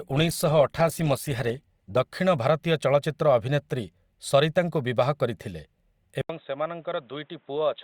ଉଣେଇଶଶହଅଠାଶି ମସିହାରେ ଦକ୍ଷିଣ ଭାରତୀୟ ଚଳଚ୍ଚିତ୍ର ଅଭିନେତ୍ରୀ ସରିତାଙ୍କୁ ବିବାହ କରିଥିଲେ ଏବଂ ସେମାନଙ୍କର ଦୁଇଟି ପୁଅ ଅଛନ୍ତି